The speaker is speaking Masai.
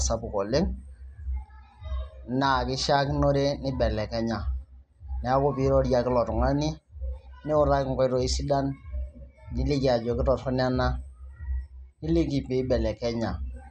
sapuk oleng' naa kishiakinore nibelekenya, neeku piirorie ake ilo tung'ani niutaki inkioitoi sidan, niliki ajoki torrono ena, niliki pee ibelekenya